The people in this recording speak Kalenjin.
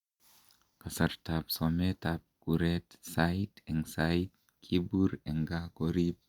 Kasartaab someetab kureet , sayiit en sayiit kibuur en kaa koriib.